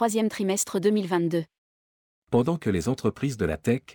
troisième trimestre 2022. Pendant que les entreprises de la tech,